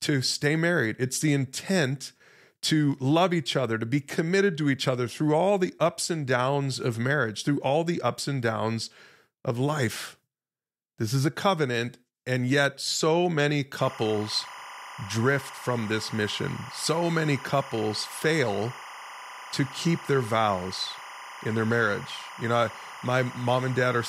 to stay married, it's the intent to love each other, to be committed to each other through all the ups and downs of marriage, through all the ups and downs of life. This is a covenant, and yet so many couples drift from this mission. So many couples fail to keep their vows in their marriage. You know, my mom and dad are